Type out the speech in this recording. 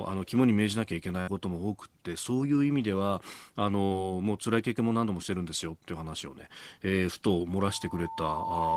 うあの肝に銘じなきゃいけないことも多くってそういう意味ではあのもう辛い経験も何度もしてるんですよっていう話をね、えー、ふと漏らしてくれた方